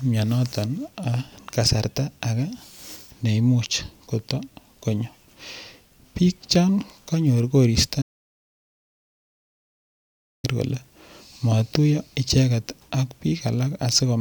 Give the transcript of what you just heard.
mianito en kasarta age ne Imuch koto konyo bik chon konyor koristab Kole matuyo icheget ak bik alak asikobit